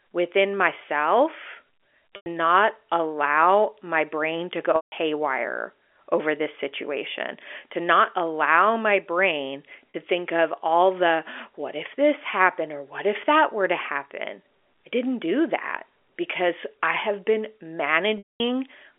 within myself not allow my brain to go haywire over this situation, to not allow my brain to think of all the what if this happened or what if that were to happen. I didn't do that because I have been managing